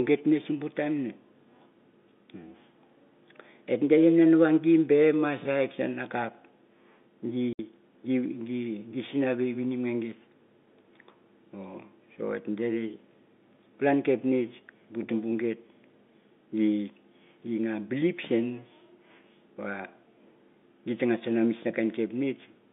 yufu sime time ne ne dere malan ge be masa ek sen a kud ge sinave winim na git et dere palan kepnich bu tumbu se git de ta bilid sinave git te bo kawina misina kain kreu bit